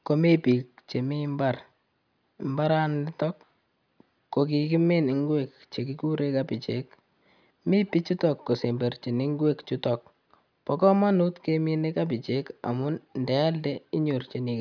komi piik chemi mbar mbaranito ko kikimiin ngwek chekikure kabichek mi pichuto kosemberchini ngwek chuto bo komonut keminei kobichek amun ndealde inyorchinigei